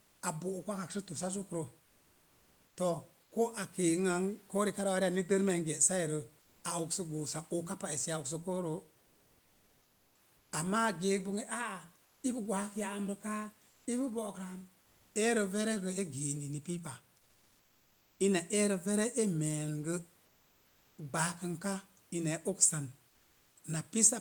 a bo'og wakak sə tosa zokrə. To, koo a kee ang koo rekare areya dərmeya n ge̱'sai airə, a oksəm goosa ookapa esi a oksək ko̱o̱u roo. Amma a geek bonge a'a, ipu gwaak ya'amrə kaa, ipu bo̱'o̱k an. Eera vere gə e gee inəni pii pa, in eerə vere a me̱e̱n gə, gbaakənka, ina e oksan. Na pisa